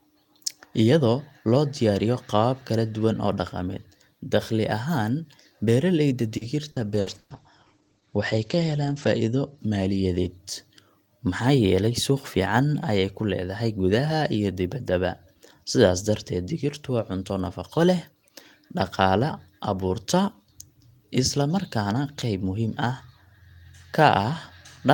iyadoo loo diyaariyo qaabab kala duwan oo dhaqameed. Dakhli ahaan, beeraleyda digirta beerta waxay ka helaan faa’iido maaliyadeed, maxaa yeelay suuq fiican ayay ku leedahay gudaha iyo dibaddaba. Sidaas darteed, digirtu waa cunto nafaqo leh, dhaqaale abuurta, isla markaana qayb muhiim ah ka ah